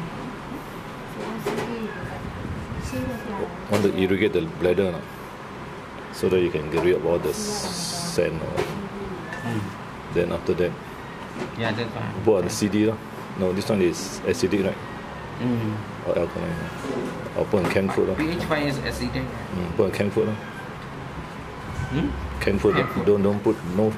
Want to irrigate the bladder or so that you can get rid of all the sand. Mm. Then after that, yeah, that's one. Put on the CD. Lah. No, this one is acidic, right? Mm. Or alkaline. Right? Or put on canned food. Lah. pH 5 is acidic. Mm, put on canned food. Lah. Hmm? Canned food. Canned food. Don't, don't put no